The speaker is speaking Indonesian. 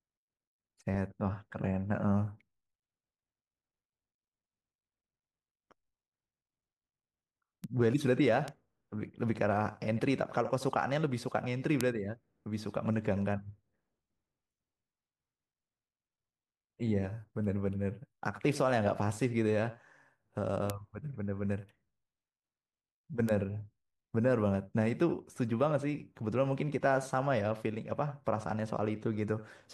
Set, wah keren. Heeh. Duelist berarti ya, lebih, lebih ke arah entry. Tapi kalau kesukaannya lebih suka entry berarti ya, lebih suka menegangkan. Iya, bener-bener aktif soalnya nggak pasif gitu ya. Heeh, bener-bener. Bener, bener banget. Nah itu setuju banget sih. Kebetulan mungkin kita sama ya feeling apa perasaannya soal itu gitu.